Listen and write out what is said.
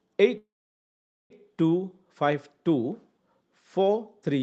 eight two five two four three